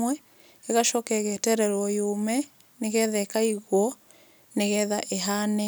ĩgacoka ĩgetererwo yũũme, nĩ getha ĩkaigwo, nĩgetha ĩhane